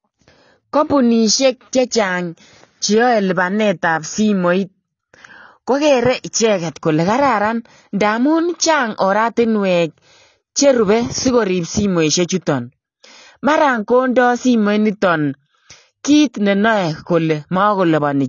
Kampunishek chechang cheyae lipanetap simoit, kokere icheket kole kararan. Ndaamun chang oratunwek cherube sikorip simoishek chuton. Mara kondoi simoit niton kit ne nae kole makolipani